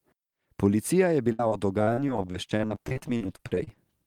Policija je bila o dogajanju obveščena pet minut prej.